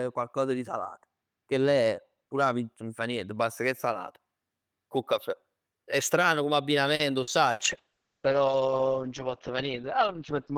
Qualcosa di salato, chell ch' è è. Pur 'a pizz, bast che è salat, cu 'o cafè, è strano come abbinamento 'o sacc, però nun c' pozz fa niente. Allor c' mettimm